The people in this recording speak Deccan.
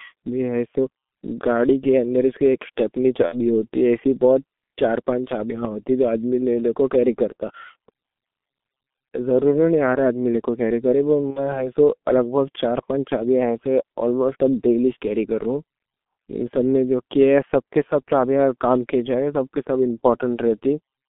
گاڑی کی سٹیپنی کی چابی بھی رہتی۔ ایسی بہت چار پانچ چابیاں ہوتی جو آدمی لے کو کیری کرتا۔ ضروری نہیں آدمی لے کو کیری کرے، ایسو چار پانچ چابیاں ہے، ڈیلی کیری کرون۔ اس میں جو کیا ہے، سب کے سب چابیاں کام کی رہتی، سب کے سب امپورٹنٹ رہتی، ایک